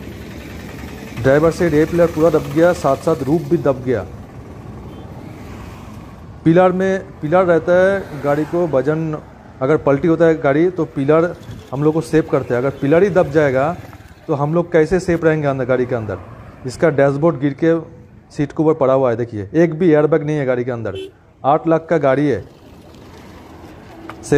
driver से ये pillar पूरा दब गया साथ साथ रूप भी दब गया पिलर में पिलर रहता है गाड़ी को वजन अगर पलटी होता है गाड़ी तो पिलर हम लोग को सेफ करते हैं अगर पिलर ही दब जाएगा तो हम लोग कैसे सेफ रहेंगे अंदर गाड़ी के अंदर इसका डैशबोर्ड गिर के सीट के ऊपर पड़ा हुआ है देखिए एक भी एयरबैग नहीं है गाड़ी के अंदर आठ लाख का गाड़ी है